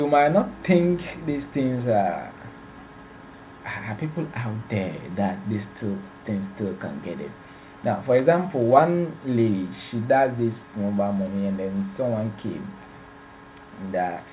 might not think these things are are people out there that these two things still can get it. Now, for example, one lady she does this mobile money, and then someone came that